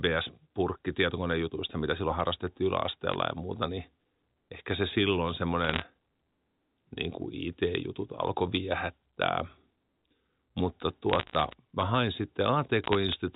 BBS-purkkitietokonejutuista, mitä silloin harrastettiin yläasteella ja muuta, niin ehkä se silloin semmoinen niin kuin IT-jutut alkoi viehättää. Mutta tuota, mä hain sitten ATK-instituuttiin